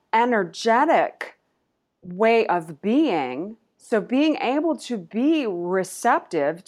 energetic way of being. So, being able to be receptive,